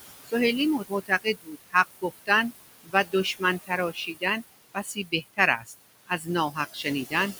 سهیلی معتقد بود حق گفتن و دشمن تراشیدن بسی بهتر است از ناحق شنیدن